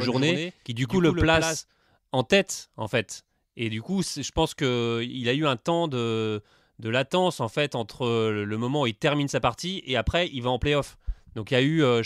bonne journée qui du coup le place en tête en fait. Et du coup, je pense qu'il a eu un temps de, latence en fait entre le moment où il termine sa partie et après il va en playoff. Donc il y a eu, euh,